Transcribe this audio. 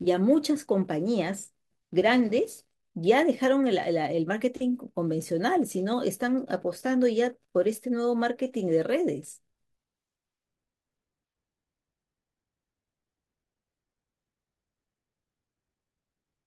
Y a muchas compañías grandes ya dejaron el, el- el marketing convencional, sino están apostando ya por este nuevo marketing de redes.